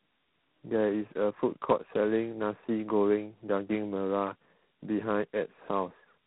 there is a food court selling Nasi Goreng Daging Merah behind Add's house